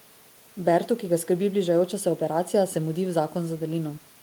Bertu, ki ga skrbi bližajoča se operacija, se mudi v zakon z Adelino.